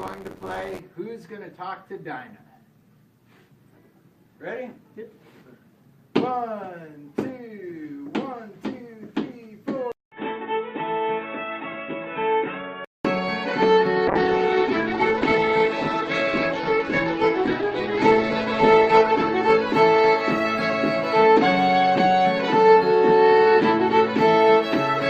going to play Who's Gonna Talk to Dinah? Ready? Yep. One, two.